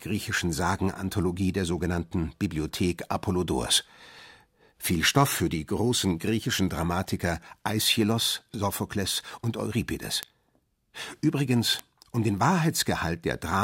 griechischen Sagenanthologie der sogenannten Bibliothek Apollodors. Viel Stoff für die großen griechischen Dramatiker Aeschylus, Sophokles und Euripides. Übrigens, um den Wahrheitsgehalt der Dramen